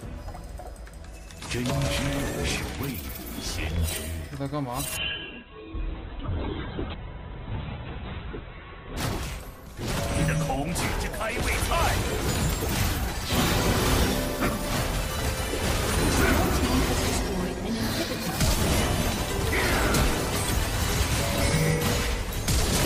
真知是未卜先知。他在干嘛？